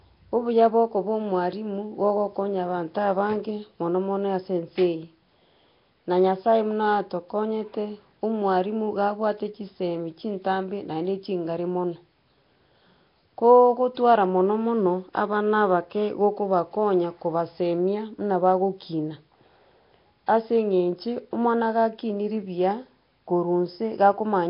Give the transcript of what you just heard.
obuya bwokoba omwalimu, gogokonya abanto abange mono mono ase ense eye. Na nyasaye buna atokonyete omwalimu iga abwate chisemi chintambe naende chingare mono, kooo gotwara mono mono abana abake gokobakonya kobasemia buna bagokina, ase eng'enche omwana ga kinirie buya korwa nse, gakomanya